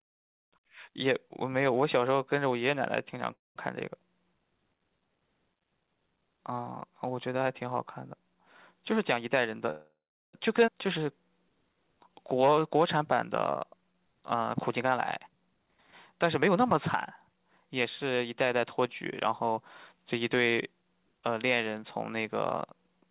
也我没有，我小时候跟着我爷爷奶奶经常看这个啊，我觉得还挺好看的，就是讲一代人的，就跟就是国国产版的，啊苦尽甘来，但是没有那么惨，也是一代代托举，然后这一对呃恋人从那个